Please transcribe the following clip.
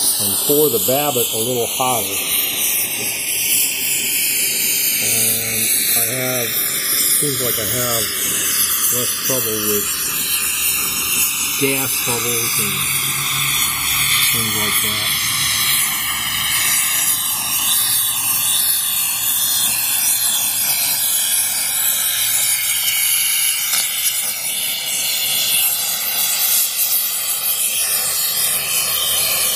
and pour the Babbitt a little hotter. And I have, seems like I have less trouble with gas bubbles and things like that.